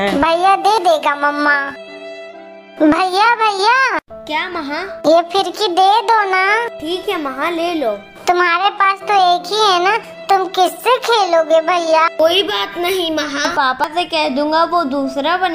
हैं भैया दे देगा मम्मा भैया भैया क्या महा ये फिरकी दे दो ना ठीक है महा ले लो तुम्हारे पास तो एक ही है ना तुम किससे खेलोगे भैया कोई बात नहीं महा पापा से कह दूंगा वो दूसरा